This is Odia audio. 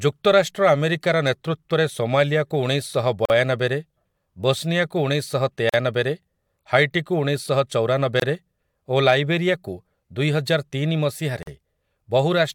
ଯୁକ୍ତରାଷ୍ଟ୍ର ଆମେରିକାର ନେତୃତ୍ୱରେ ସୋମାଲିଆକୁ ଉଣେଇଶଶହବୟାନବେରେ, ବୋସ୍ନିଆକୁ ଉଣେଇଶଶହତେୟାନବେରେ, ହାଈଟିକୁ ଉଣେଇଶଶହଚଉରାନବେରେ ଓ ଲାଇବେରିଆକୁ ଦୁଇହଜାରତିନି ମସିହାରେ ବହୁରାଷ୍ଟ୍ରୀୟ